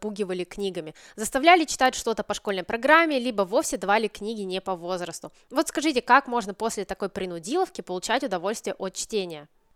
запугивали книгами, заставляли читать что-то по школьной программе, либо вовсе давали книги не по возрасту. Вот скажите, как можно после такой принудиловки получать удовольствие от чтения?